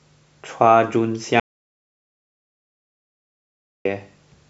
Chua Joon Siang Weijie